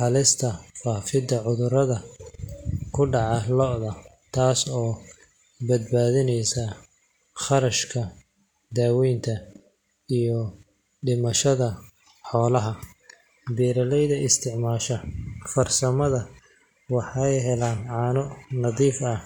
halista faafida cudurrada ku dhaca lo'da, taas oo badbaadinaysa kharashka daaweynta iyo dhimashada xoolaha. Beeraleyda isticmaasha farsamadan waxay helaan caano nadiif ah